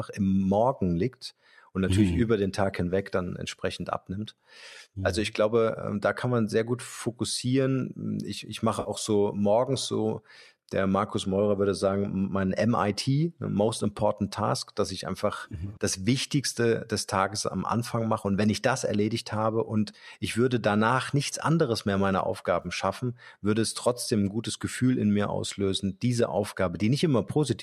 im Morgen liegt und natürlich mhm. über den Tag hinweg dann entsprechend abnimmt. Mhm. Also ich glaube, ähm, da kann man sehr gut fokussieren. Ich, ich mache auch so morgens so der Markus Meurer würde sagen, mein MIT, ne, Most Important Task, dass ich einfach mhm. das Wichtigste des Tages am Anfang mache. Und wenn ich das erledigt habe und ich würde danach nichts anderes mehr meine Aufgaben schaffen, würde es trotzdem ein gutes Gefühl in mir auslösen, diese Aufgabe, die nicht immer positiv